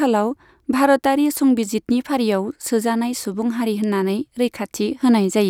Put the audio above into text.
आथिखालाव भारतारि संबिजिदनि फारियाव सोजानाय सुबुं हारि होननानै रैखाथि होनाय जायो।